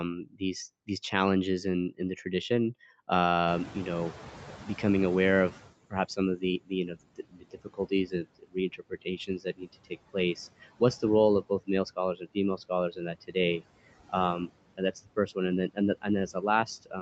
these these challenges in in the tradition? Um, you know, becoming aware of perhaps some of the, the you know the, the difficulties and, reinterpretations that need to take place. What's the role of both male scholars and female scholars in that today? Um, and that's the first one. And then and, the, and as a last um,